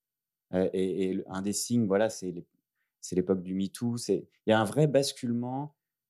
Euh, et, un des signes, voilà, c'est l'époque du MeToo. Il y a un vrai basculement,